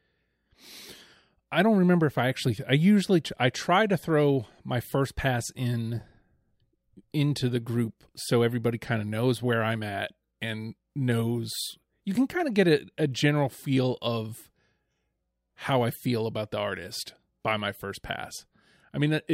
I don't remember if I actually I usually I try to throw my first pass in into the group so everybody kind of knows where I'm at and knows you can kind of get a, a general feel of how I feel about the artist by my first pass. I mean it